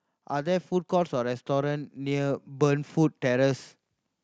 are there food courts or restaurant near Burnfoot Terrace